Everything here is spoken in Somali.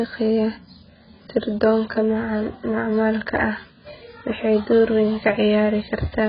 shaqeeya sirdoonka macmalka ah waxay door weyn ka ciyaari karaan